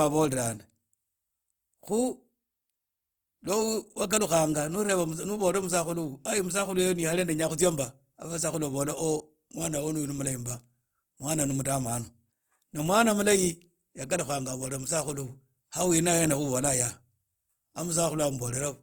babolana khu ni wakhalukhanga wabola musakhulu oyu aai musakhulu ndenya kutsia mbaa aah basakhulu babola oooh mwna uyu nu mulahi mbaa mwana naa mwana mulahi yaghalukhanga na abola musakulu